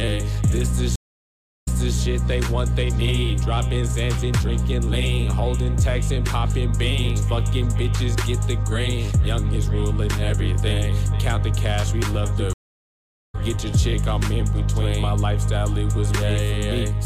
me. This is shit they want, they need. Dropping Zans and drinking lean. Holding tax and popping beans. Fucking bitches get the green. Young is ruling everything. Count the cash, we love the Get your chick, I'm in between. My lifestyle, it was made for me.